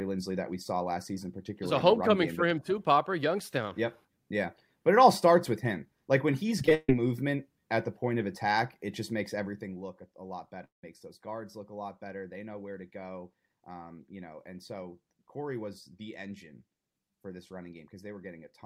Linsley that we saw last season, particularly. It's a homecoming for him too, Popper Youngstown. Yep, yeah, but it all starts with him. Like when he's getting movement at the point of attack, it just makes everything look a lot better. makes those guards look a lot better. They know where to go, um, you know. And so Corey was the engine for this running game because they were getting a ton